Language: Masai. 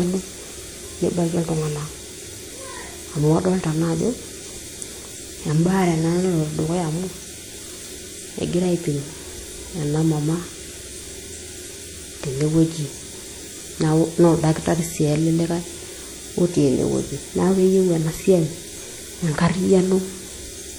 nibakie iltung'anak amu adolta naa ajo embaare naa naloito dukuya amu egirae aipim ena mama tenewueji naa oldakitari sii ele likae otii enewueji naaku keyieu ena siai enkarriyiano